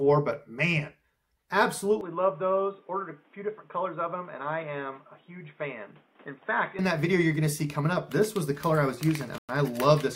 but man, absolutely love those. Ordered a few different colors of them and I am a huge fan. In fact, in that video you're gonna see coming up, this was the color I was using and I love this